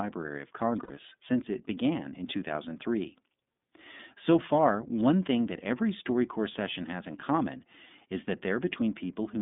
Library of Congress since it began in 2003. So far, one thing that every StoryCorps session has in common is that they're between people who